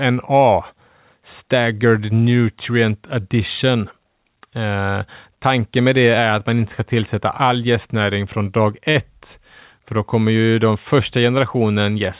SNA, Staggered Nutrient Addition. Eh, tanken med det är att man inte ska tillsätta all gästnäring från dag ett för då kommer ju den första generationen gäst